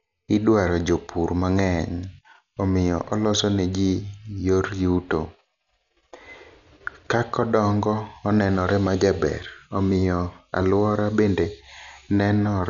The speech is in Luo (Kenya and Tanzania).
idwaro jopur mang'eny omiyo oloso ne jii yor yuto. Kakodongo onenore ma jaber omiyo aluora bende nenore